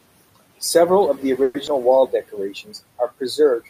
Several of the original wall decorations are preserved,